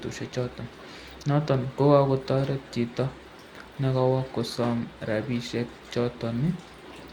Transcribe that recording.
benkit